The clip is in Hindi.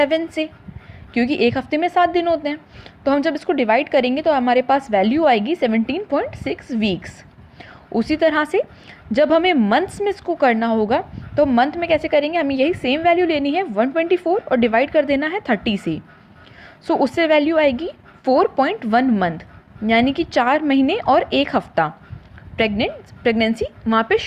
सेवन से क्योंकि एक हफ्ते में सात दिन होते हैं तो हम जब इसको डिवाइड करेंगे तो हमारे पास वैल्यू आएगी सेवनटीन पॉइंट सिक्स वीक्स उसी तरह से जब हमें मंथ्स में इसको करना होगा तो मंथ में कैसे करेंगे हमें यही सेम वैल्यू लेनी है 124 और डिवाइड कर देना है 30 से सो so, उससे वैल्यू आएगी 4.1 मंथ यानी कि चार महीने और एक हफ्ता प्रेगनेंट प्रेगनेंसी वहाँ पे